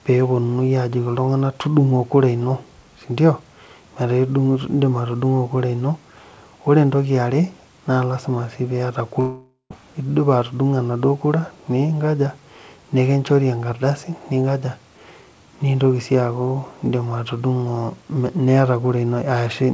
peeponunui ajoki iltunganak tudungo kura ino ore entoki eare naa lasima sii piata kura indipa atudungo enaduo kura ino ninkaja nikinchori enkardasi ninkaja nintoki sii aaku iindim atudungo niata kura ino meeta